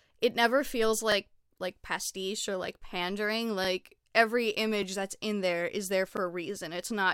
It never feels like like pastiche or like pandering. Like every image that's in there is there for a reason. It's not